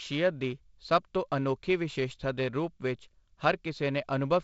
ਸਖ਼ਸ਼ੀਅਤ ਦੀ ਸਭ ਤੋਂ ਅਨੋਖੀ ਵਿਸ਼ੇਸ਼ਤਾ ਦੇ ਰੂਪ ਵਿੱਚ ਹਰ ਕਿਸੇ ਨੇ ਅਨੁਭਵ